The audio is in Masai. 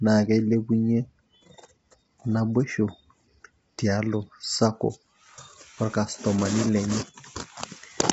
naa kilepunye naboisho tiatua sacco ilkastomani lenye.